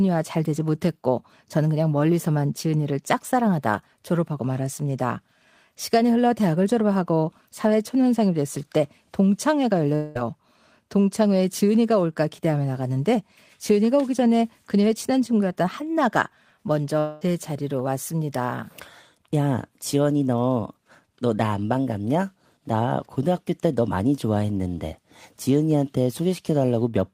잘 되지 못했고 저는 그냥 멀리서만 지은이를 짝사랑하다 졸업하고 말았습니다. 시간이 흘러 대학을 졸업하고 사회 초년생이 됐을 때 동창회가 열렸어요. 동창회에 지은이가 올까 기대하며 나갔는데 지은이가 오기 전에 그녀의 친한 친구였던 한나가 먼저 제 자리로 왔습니다. 야, 지원이 너, 너나 안 반갑냐? 나 고등학교 때 너 많이 좋아했는데 지은이한테 소개시켜달라고 몇